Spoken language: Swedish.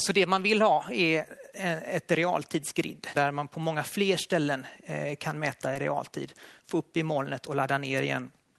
så det man vill ha är eh, ett realtidsgrid där man på många fler ställen eh, kan mäta i realtid, få upp i molnet och ladda ner igen.